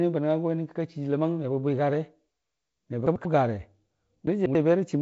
bə nəngnga go nyəne kika chii ləmangmebə bwigare me bə kəbgare, n'wʊlaijiiya berə chiimbə